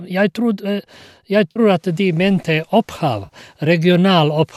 jeg trod Jeg tror at de mente opphav, regional